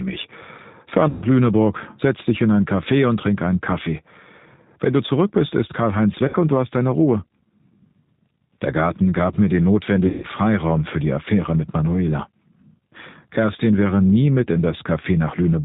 mich. Fahr Lüneburg, setz dich in ein Café und trink einen Kaffee. Wenn du zurück bist, ist Karl-Heinz weg und du hast deine Ruhe. Der Garten gab mir den notwendigen Freiraum für die Affäre mit Manuela. Kerstin wäre nie mit in das Café nach Lüneburg